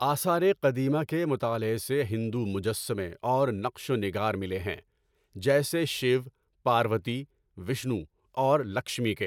آثار قدیمہ کے مطالعے سے ہندو مجسمے اور نقش و نگار ملے ہیں جیسے شیو، پاروتی، وشنو اور لکشمی کے۔